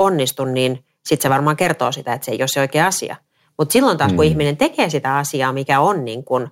onnistu, niin sitten se varmaan kertoo sitä, että se ei ole se oikea asia. Mutta silloin taas, kun mm. ihminen tekee sitä asiaa, mikä on, niin kuin,